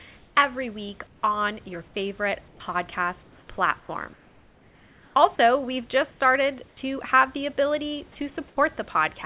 every week on your favorite podcast platform. Also, we've just started to have the ability to support the podcast.